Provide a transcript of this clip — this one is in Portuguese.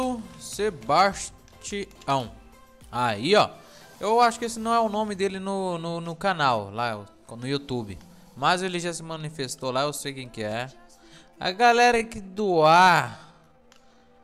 Sebastião. Aí, ó. Eu acho que esse não é o nome dele no, no, no canal, lá no YouTube. Mas ele já se manifestou lá, eu sei quem que é. A galera que doar...